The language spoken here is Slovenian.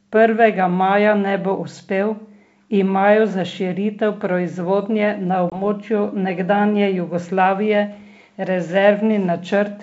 Prvega maja ne bo uspel, imajo za širitev proizvodnje na območju nekdanje Jugoslavije rezervni načrt,